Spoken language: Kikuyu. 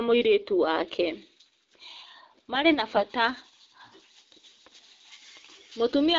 mũirĩtu wake. Marĩ na bata. Mũtumia